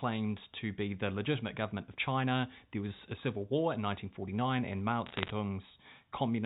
claimed to be the legitimate government of China. There was a civil war in 1949, and Mao Zedong's Communist